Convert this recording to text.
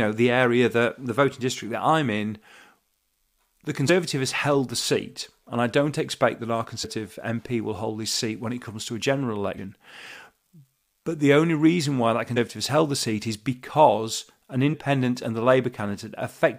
know the area that the voting district that I'm in, the Conservative has held the seat, and I don't expect that our Conservative MP will hold his seat when it comes to a general election. But the only reason why that Conservatives held the seat is because an independent and the Labour candidate effectively